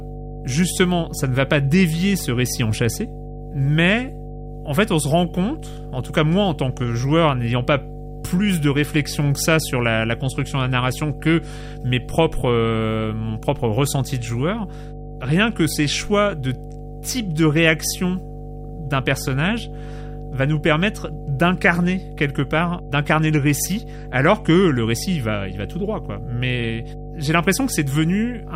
justement, ça ne va pas dévier ce récit enchâssé, mais en fait, on se rend compte, en tout cas moi en tant que joueur n'ayant pas plus de réflexion que ça sur la, construction de la narration que mes propres, euh, mon propre ressenti de joueur, rien que ces choix de type de réaction d'un personnage va nous permettre d'incarner quelque part, d'incarner le récit, alors que le récit va, il va tout droit quoi. Mais j'ai l'impression que c'est devenu